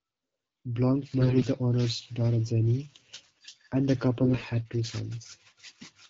Blanc married the owner's daughter Jenny, and the couple had two sons.